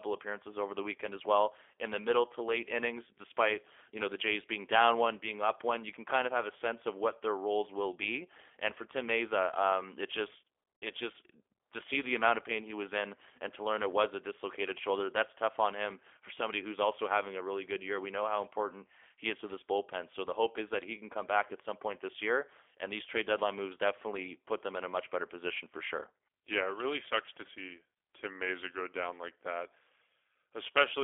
appearances over the weekend as well in the middle to late innings. Despite you know the Jays being down one, being up one, you can kind of have a sense of what their roles will be. And for Tim Mayza, um, it just it just to see the amount of pain he was in and to learn it was a dislocated shoulder, that's tough on him for somebody who's also having a really good year. We know how important he is to this bullpen. So the hope is that he can come back at some point this year. And these trade deadline moves definitely put them in a much better position for sure. Yeah, it really sucks to see Tim Mayza go down like that, especially